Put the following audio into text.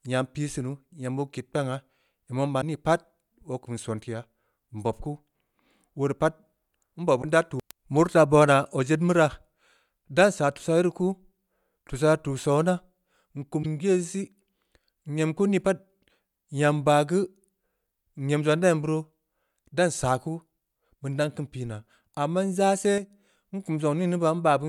nyam pii sunu, nyam oo ked kpangha, nyam oo maan nii pat, oo kum sonkeya, nbob kuu, woreu pat, nbob ya geu nda tuu, meurii taa baa naa, odejed meu raa, ndan nsaa tuusaa yerii kuu, tusaa tuu sona, nkum ye sii, nyem ko nii pat, nyam baa geu, nyem zong aah nteu em beu roo, dan saa kuu, beun dan keun pii naa, amma njah seh, nkum zong ningni bah, nbaa, beun